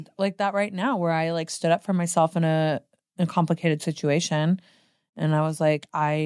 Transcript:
like that right now where I like stood up for myself in a, a complicated situation and I was like I